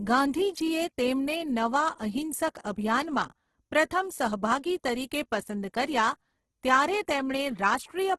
ગાંધીજીએ તેમને નવા અહીંસક અભિયાનમાં પ્રથમ સહભાગી તરીકે પસંદ કર્યા ત્યારે તેમણે રાષ્ટ્રીય